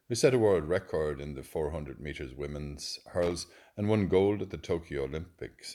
who set a world record in the 400 metres women's hurdles and won gold at the Tokyo Olympics,